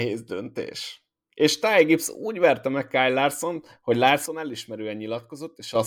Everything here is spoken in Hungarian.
nehéz döntés és Ty Gibbs úgy verte meg Kyle larson hogy Larson elismerően nyilatkozott, és azt